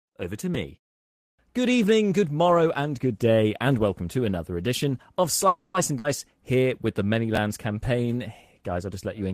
over to me. Good evening, good morrow, and good day, and welcome to another edition of Slice and Dice here with the Many Lands campaign. Guys, I'll just let you in